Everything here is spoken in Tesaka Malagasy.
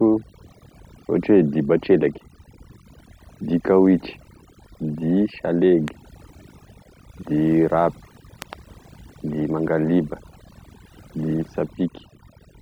ohatry dihy batrelaky, dihy kaoitry, dihy salegy, dihy rapy, dihy mangaliba, dihy sapiky,